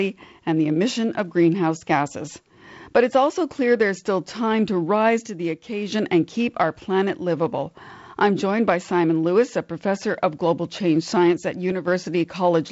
and the emission of greenhouse gases. But it's also clear there's still time to rise to the occasion and keep our planet livable. I'm joined by Simon Lewis, a professor of global change science at University College